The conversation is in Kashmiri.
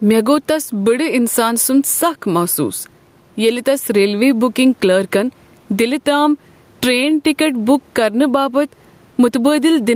مےٚ گوٚو تس بٕڑٕ انسان سُنٛد سخ محصوص ییٚلہ تس ریلوے بکنگ کلرکن دلہ تام ٹرٛین ٹکٹ بک کرنہٕ باپتھ متبادل